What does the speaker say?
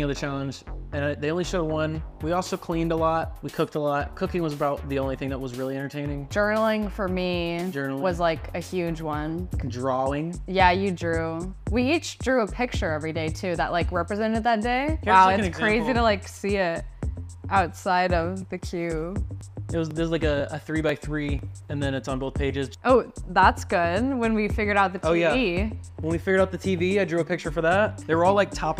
of the challenge and uh, they only showed one. We also cleaned a lot. We cooked a lot. Cooking was about the only thing that was really entertaining. Journaling for me Journaling. was like a huge one. Drawing. Yeah, you drew. We each drew a picture every day too that like represented that day. Here's wow, like it's crazy to like see it outside of the queue. It was there's like a, a, three by three, and then it's on both pages. Oh, that's good. When we figured out the TV. Oh yeah. When we figured out the TV, I drew a picture for that. They were all like topical.